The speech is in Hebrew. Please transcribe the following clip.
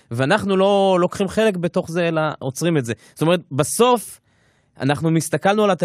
ואנחנו לא לוקחים חלק בתוך זה, אלא עוצרים את זה. זאת אומרת, בסוף... אנחנו הסתכלנו על